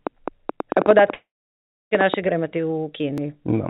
podatke naših spremati u Kini. Da.